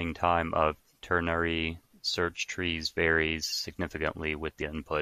time of ternary search trees varies significantly with the input.